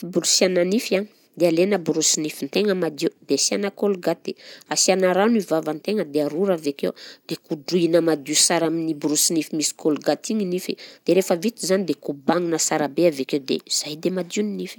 fiborosiàna nify a, dia alaina borosinifin-tegna madio dia asiàna colgate, dia asiàna rano i vavan-tegna dia arora avy akeo, dia kodrohina madio sara amin'ny borosinify misy colgate igny nify dia rehefa vita izany dia kobagnina sara be avy akeo dia izay dia madio ny nify.